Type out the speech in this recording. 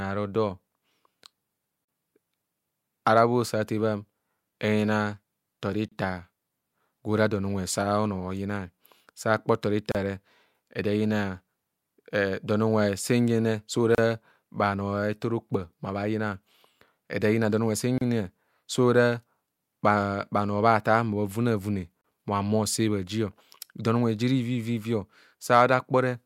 bhusa a bhatheebha m, eyina toritha, gwe ora don unwe so ora ono amene oyina, so akpo toritha eda eyina don unwe senjene so ora bhanoo a reto rokpa ma bhayina. Ɛde eyina don unwe senjene so ora bhanoo bhaathai ma bhavube avube mabhahumo se baha ji. Don inwe jire ivivivi o sa ada kpore